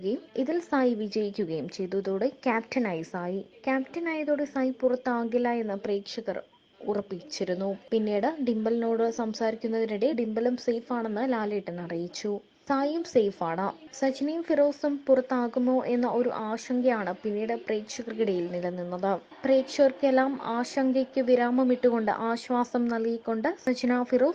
ഇതിൽ സായി വിജയിക്കുകയും ചെയ്തതോടെ ക്യാപ്റ്റനായി സായി ക്യാപ്റ്റനായതോടെ സായി പുറത്താകില്ല എന്ന് പ്രേക്ഷകർ ഉറപ്പിച്ചിരുന്നു പിന്നീട് ഡിംബലിനോട് സംസാരിക്കുന്നതിനിടെ ഡിംബലും സേഫ് ആണെന്ന് ലാലേട്ടൻ അറിയിച്ചു സായിയും സേഫാണ് സച്ചിനെയും ഫിറോസും പുറത്താകുമോ എന്ന ഒരു ആശങ്കയാണ് പിന്നീട് പ്രേക്ഷകർക്കിടയിൽ നിലനിന്നത് പ്രേക്ഷകർക്കെല്ലാം ആശങ്കയ്ക്ക് വിരാമമിട്ടുകൊണ്ട് ആശ്വാസം നൽകിക്കൊണ്ട് സച്ചിന ഫിറോസ്